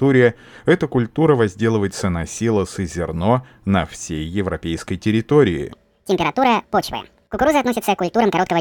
эта культура возделывается на силос и зерно на всей европейской территории. Температура почвы. Кукуруза относится к культурам короткого